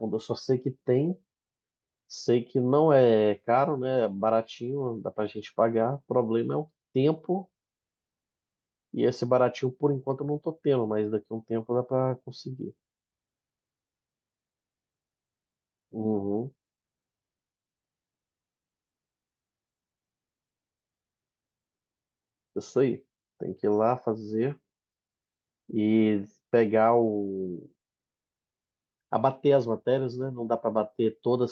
fundo, eu só sei que tem Sei que não é caro, né? É Baratinho, dá pra gente pagar. O problema é o tempo. E esse baratinho, por enquanto, eu não tô tendo, mas daqui a um tempo dá pra conseguir. Uhum, isso aí. Tem que ir lá fazer e pegar o. Abater as matérias, né? Não dá pra bater todas